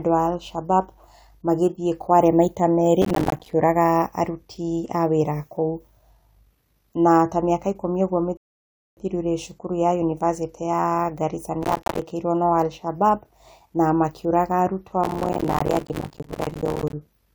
andũ a Al shabab magĩthiĩ kware maita merĩ namakĩuraga aruti a wĩra a kũu. Na tamiaka ikũmi ũguo mĩthiru rĩ, cukuru ya yunibacĩtĩ ya Garissa nĩyatharĩkĩirwo no Alshabab na makĩũraga arutuo amwe na amwe makĩgurario ũrũ.